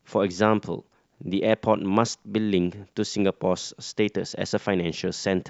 for example the airport must be linked to Singapore's status as a financial centre